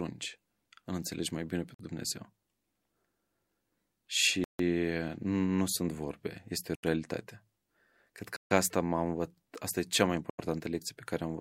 prunci, îl înțelegi mai bine pe Dumnezeu. Și nu sunt vorbe, este o realitate. Cred că asta, m-a învăț... asta e cea mai importantă lecție pe care am